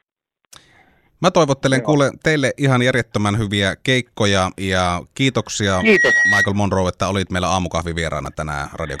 Mä toivottelen kuule teille ihan järjettömän hyviä keikkoja ja kiitoksia Kiitos. Michael Monroe, että olit meillä aamukahvivieraana tänään Radio